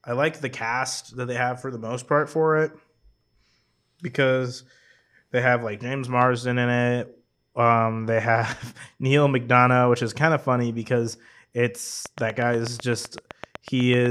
I like the cast that they have for the most part for it because they have like James Marsden in it. Um, they have Neal McDonough, which is kind of funny because it's that guy is just he